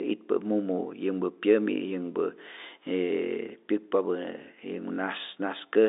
itpä' mumu yanhpä pyämi yänhpä j pyäkpapä je najs najs'käsi,